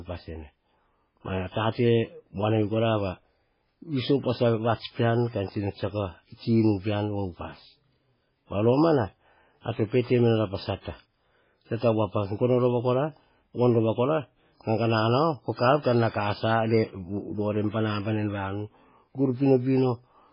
upas ene. Mana tate buanavi, va viso upas a vats pean. Kan tsino tsiako a tsi inu pean va upas, pa romana nara pe te menorah pa sata. Sata voa pa gono rova kora, von rova kora, gaga nanao ko kav, kan nao, ka asa rorem pa nabana en vanu. Gur pinopino